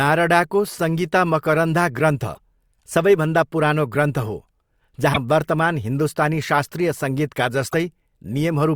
नारडाको सङ्गीता मकरन्धा ग्रन्थ सबैभन्दा पुरानो ग्रन्थ हो जहाँ वर्तमान हिन्दुस्तानी शास्त्रीय सङ्गीतका जस्तै नियमहरू